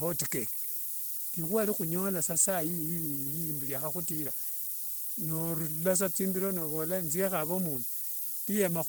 hotcake, likhua likhunyola saiiiii norurasa thimbiro novola nzie khave omundu, niyema